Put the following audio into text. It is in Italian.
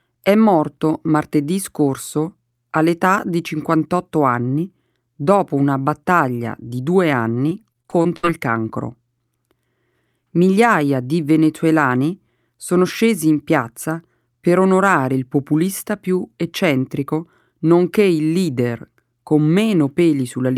è morto martedì scorso all'età di 58 anni dopo una battaglia di due anni contro il cancro. Migliaia di venezuelani sono scesi in piazza per onorare il populista più eccentrico, nonché il leader con meno peli sulla